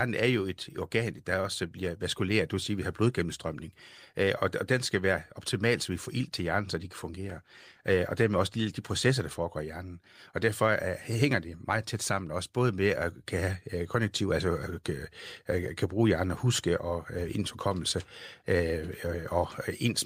hjernen er jo et organ, der også bliver vaskuleret, du vil sige, at vi har blodgennemstrømning, øh, og, og den skal være optimal, så vi får ild til hjernen, så de kan fungere, øh, og dermed også de, de processer, der foregår i hjernen. Og derfor uh, hænger det meget tæt sammen, også både med at kan have uh, øh, konjunktiv, altså uh, uh, kan bruge hjernen at huske og uh, indtokommelse uh, uh, og ens